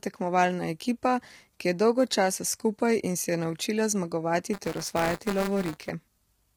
tekmovalna ekipa, ki je dolgo časa skupaj in se je naučila zmagovati ter osvajati lovorike.